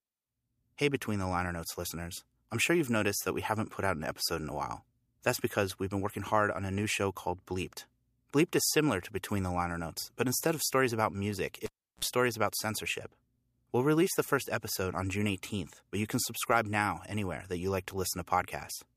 Hey, Between the Liner Notes listeners. I'm sure you've noticed that we haven't put out an episode in a while. That's because we've been working hard on a new show called Bleeped. Bleeped is similar to Between the Liner Notes, but instead of stories about music, it stories about censorship. We'll release the first episode on June 18th, but you can subscribe now anywhere that you like to listen to podcasts.